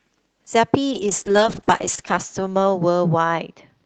Zappy is loved by its customer worldwide